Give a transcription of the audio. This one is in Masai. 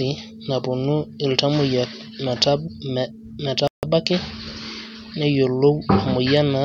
iltamoyiak meta metabaiki neyiolou emoyian